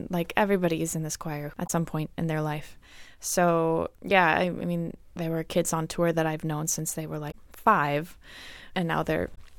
like everybody is in this choir at some point in their life. So, yeah, I, I mean, there were kids on tour that I've known since they were like five, and now they're